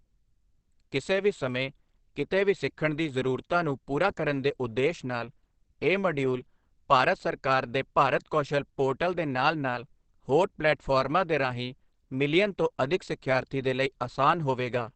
ਕਿਸੇ ਵੀ ਸਮੇਂ ਕੀਤੇ ਵੀ ਸਿੱਖਣ ਦੀ ਜ਼ਰੂਰਤਾ ਨੂੰ ਪੂਰਾ ਕਰਨ ਦੇ ਉਦੇਸ਼ ਨਾਲ, ਇਹ ਮੋਡਿਊਲ ਭਾਰਤ ਸਰਕਾਰ ਦੇ ਭਾਰਤ ਕੌਸ਼ਲ ਪੋਰਟਲ ਦੇ ਨਾਲ ਨਾਲ ਹੋਰ ਪਲੈਟਫਾਰਮਾਂ ਦੇ ਰਾਹੀਂ ਮਿਲੀਅਨ ਤੋਂ ਅਧਿਕ ਸਿਖਿਆਰਥੀ ਦੇ ਲਈ ਅਸਾਨ ਹੋਵੇਗਾ।